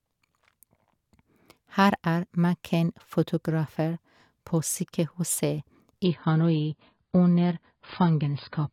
Her er McCain fotografert på sykehuset i Hanoi under fangenskapet.